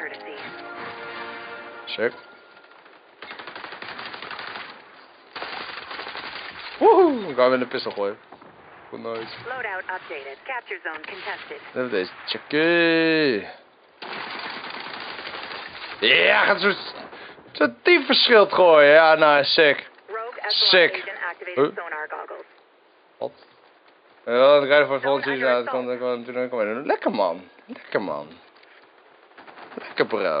Woehoe! Ik ga hem een de pistol gooien. Goed nooit. Loadout updated. Capture zone contested. Dan hebben we deze. Checky. Ja, gaat zo... Zo'n verschilt gooien. Ja, nou, sick. Sick. Huh? Wat? Ja, eh, dan rijden voor volgende season uit. Kan, kan, kan, kan, kan. Lekker man. Lekker man. Lekker bro.